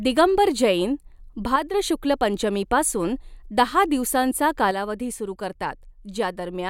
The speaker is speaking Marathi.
दिगंबर जैन भाद्र शुक्ल पंचमीपासून दहा दिवसांचा कालावधी सुरू करतात ज्या दरम्यान